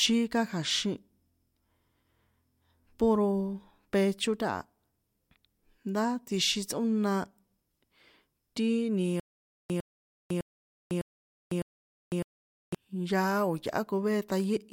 ntochíká kja̱xin, puro pecho táha ndá tsjixin tsꞌóna, ti nio yaá o̱ yá cubeta yéhyé